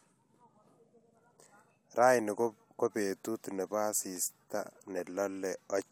Raini ko betut ne bo asist a ne lolei